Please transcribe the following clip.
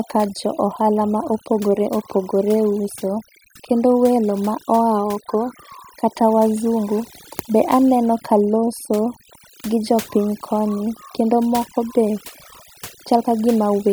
ka jo ohala ma opogore opogore uso kendo welo ma oa oko kata wazungu be aneno ka loso gi jopiny koni kendo moko be chal ka gima